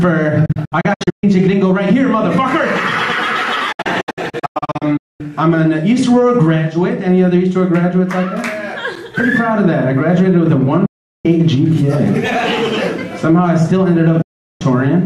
for I got your pinche gringo right here, motherfucker. Um, I'm an East Aurora graduate. Any other East Aurora graduates out there? Pretty proud of that. I graduated with a 1.8 GPA. Somehow I still ended up valedictorian.